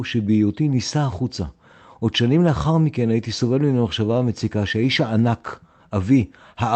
שבהיותי נישא החוצה. עוד שנים לאחר מכן הייתי סובל מן המחשבה המציקה שהאיש הענק, אבי,